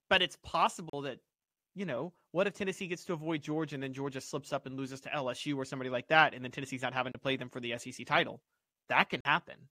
But it's possible that you know, what if Tennessee gets to avoid Georgia and then Georgia slips up and loses to LSU or somebody like that, and then Tennessee's not having to play them for the SEC title? That can happen.